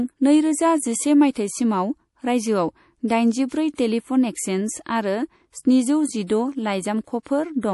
नैरोजा जिसे माइथायसिमाव रायजोयाव दाइनजिब्रै टेलिफन एक्सचेन्ज आरो स्निजौ जिद' लाइजामख'फोर दं।